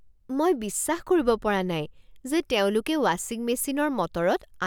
মই বিশ্বাস কৰিব পৰা নাই যে তেওঁলোকে ৱাচিং মেচিনৰ মটৰত